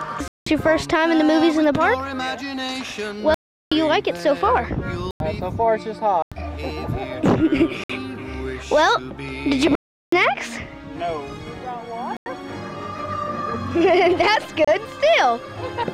Is your first time in the movies in the park? Well, you like it so far? Uh, so far, it's just hot. well, did you bring snacks? No. That's good still.